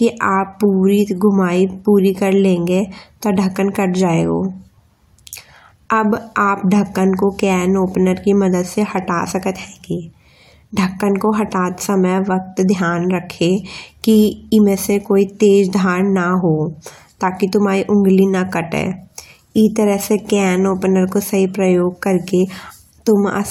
की आप पूरी एक घुमाई पूरी कर लेंगे तो ढक्कन कट जइगो। अब आप ढक्कन को कैन ओपनर की मदद से हटा सकत हेन्गे। ढक्कन को हटत समय वक्त ध्यान राखेन की इमे से कोई तेज धार ना हो ताकि तुम्हाई उंगली ना कटे। ई तरह से कैन ओपनर को सही प्रयोग करके तुम